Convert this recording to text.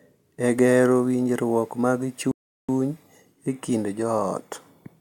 E gero winjruok mag chuny e kind joot.